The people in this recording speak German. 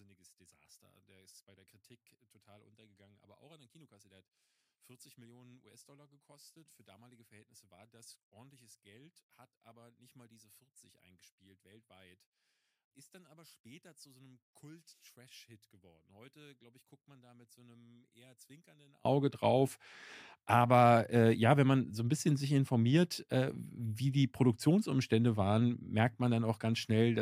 Desaster. Blockbuster. Der ist bei der Kritik total untergegangen, aber auch an der Kinokasse. Der hat 40 Millionen US-Dollar gekostet. Für damalige Verhältnisse war das ordentliches Geld, hat aber nicht mal diese 40 eingespielt weltweit ist dann aber später zu so einem Kult-Trash-Hit geworden. Heute, glaube ich, guckt man da mit so einem eher zwinkernden Auge drauf. Aber äh, ja, wenn man so ein bisschen sich informiert, äh, wie die Produktionsumstände waren, merkt man dann auch ganz schnell,